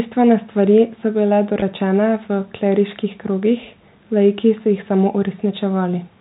bistvene stvari so bile dorečene v kleriških krogih, laiki so jih samo uresničevali.